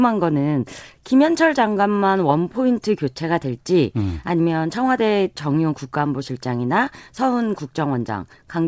거는 김현철 장관만 원포인트 교체가 될지 음. 아니면 청와대 정용 국가안보실장이나 서훈 국정원장